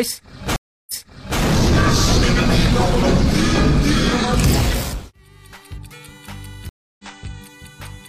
voice?